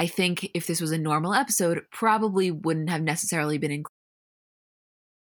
I think if this was a normal episode, probably wouldn't have necessarily been included. However, that is